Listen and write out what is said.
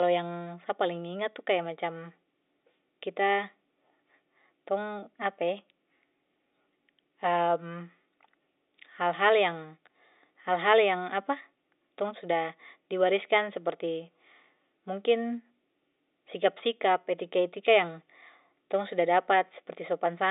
yang sa paling ingat tu kaya macam kita tong hal hal yang hal hal yang tong sudah diwariskan seperti mungkin sikap sikap etika etika yang tong sudah dapat seperti sopan